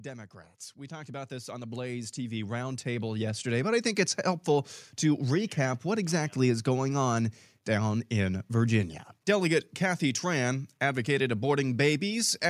Democrats. We talked about this on the Blaze TV roundtable yesterday, but I think it's helpful to recap what exactly is going on down in Virginia. Delegate Kathy Tran advocated aborting babies